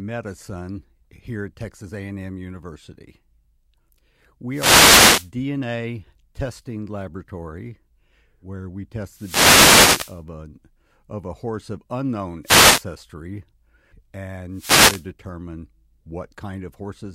Medicine here at Texas A&M University. We are a DNA testing laboratory where we test the DNA of a of a horse of unknown ancestry and try to determine what kind of horses